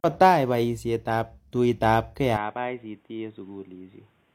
Kagotai paisyet ap tuitapgei ap ICT eng' sugulisiek